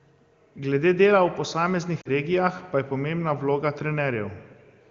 Glede dela v posameznih regijah pa je pomembna vloga trenerjev.